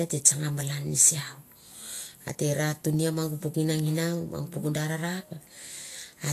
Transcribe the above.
a te tsana malan ni siau. A te ra tuni mong puk ngina nginau mong puk u da na rap a